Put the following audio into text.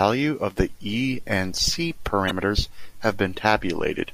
Value of the "E" and "C" parameters have been tabulated.